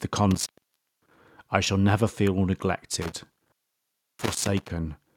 the concept, I shall never feel neglected forsaken